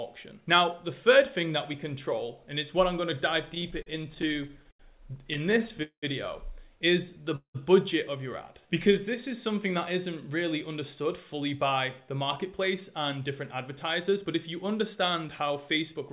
auction. Now, the third thing that we control, and it's what I'm going to dive deeper into in this video, is the budget of your ad. Because this is something that isn't really understood fully by the marketplace and different advertisers. But if you understand how Facebook